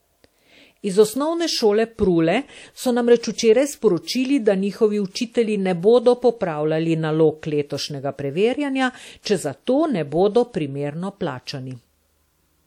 Z Osnovne šole Prule so namreč včeraj sporočili, da njihovi učitelji ne bodo popravljali nalog letošnjega preverjanja, če za to ne bodo primerno plačani.